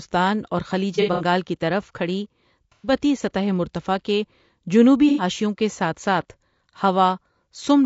ہندوستان اور خلیج بنگال کی طرف کھڑی تبتی سطح مرتفع کے جنوبی حاشیوں کے ساتھ ساتھ ہواسم